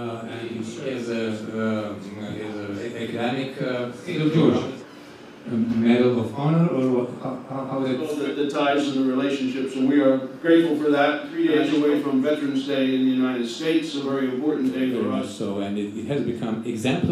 Uh, as uh, a, academic uh, a academic in Georgia. Medal of Honor, or how, The, the ties and the relationships, and we are grateful for that. Three days away from Veterans Day in the United States, a very important day for us. So, and it, it has become exemplary,